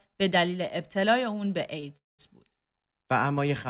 به دلیل ابتلای اون به ایدز بود. و اما یه